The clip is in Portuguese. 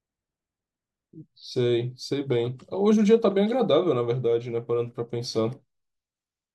Sei, sei bem. Hoje o dia tá bem agradável, na verdade, né? Parando pra pensar.